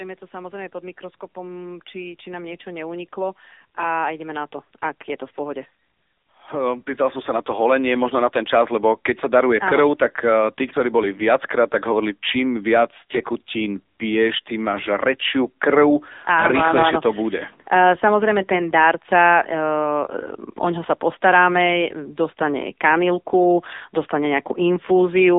to samozrejme pod mikroskopom, či, či nám niečo neuniklo a ideme na to, ak je to v pohode. Hm, pýtal som sa na to holenie, možno na ten čas, lebo keď sa daruje krv, tak e, tí, ktorí boli viackrát, tak hovorili, čím viac tekutín piješ, ty máš rečiu krv a rýchlejšie to bude. Samozrejme ten dárca, e, o ňo sa postaráme, dostane kanilku, dostane nejakú infúziu.